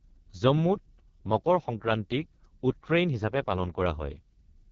জম্মুত, মকৰ সংক্ৰান্তিক ‘উট্ৰেইন’ হিচাপে পালন কৰা হয়।